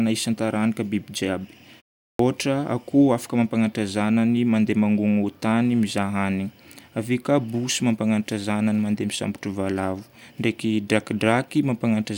isan-taranaka biby jiaby. Ôhatra akoho afaka mampanatra zanany mandeha mangomotany mizaha hanigna. Ave ka bosy mampanatra zanany mandeha misambotra valavo, ndraiky drakidraky mampanatra